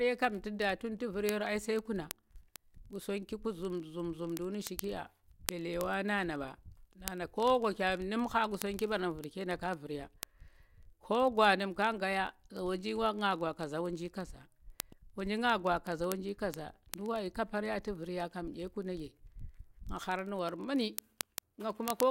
ye kam tu̱ da tu̱n tu̱ vu̱r yero ai sai kuna, Qusonggi ku zum zum zum nɗu̱k nu̱ shi ki ya belle wa nana ɓa, nana ko gwa kya num kha Qusonggi ku ɓarang ka vu̱r ya, ko gwa num ko ngaya, za wanji nga gwa kaaza, wonju kaaza, nga gwa kaazo, wonji kaaza, nɗuk wa yi kapar ya tu̱ vu̱r ya ɗye kuna je, nga kharang nu̱ war muni, nga kuma ko